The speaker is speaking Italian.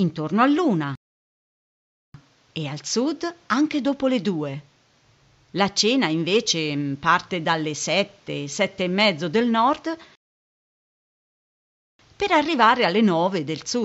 intorno all'una e al sud anche dopo le due. La cena invece mm, parte dalle sette, sette e mezzo del nord per arrivare alle nove del